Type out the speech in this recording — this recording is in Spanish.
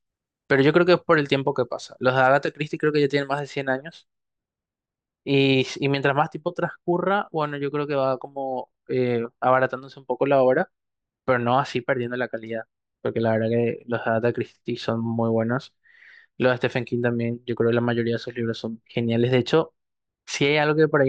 Pero yo creo que es por el tiempo que pasa. Los de Agatha Christie creo que ya tienen más de 100 años. Y, y mientras más tiempo transcurra, bueno, yo creo que va como eh, abaratándose un poco la obra, pero no así perdiendo la calidad, porque la verdad que los de Agatha Christie son muy buenos. Los de Stephen King también, yo creo que la mayoría de sus libros son geniales. De hecho, si hay algo que por ahí